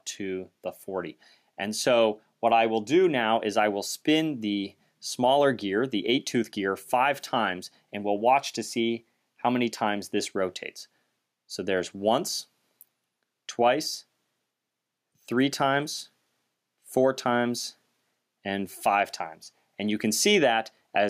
to the 40. And so what I will do now is I will spin the smaller gear, the 8-tooth gear, five times, and we'll watch to see how many times this rotates. So there's once, twice, three times, four times, and five times. And you can see that as